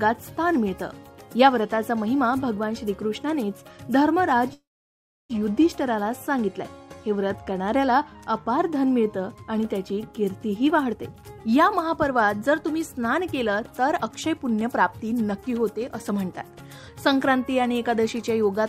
स्थान मिळतं या व्रताचा महिमा भगवान श्रीकृष्णानेच धर्मराज युद्धिष्ठराला सांगितलाय हे व्रत करणाऱ्याला अपार धन मिळतं आणि त्याची कीर्तीही वाढते या महापर्वात जर तुम्ही स्नान केलं तर अक्षय पुण्य प्राप्ती नक्की होते असं म्हणतात संक्रांती आणि एकादशीच्या योगात